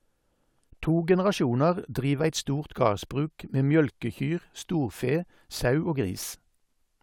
To generasjonar driv eit stort gardsbruk med mjølkekyr, storfe, sau og gris.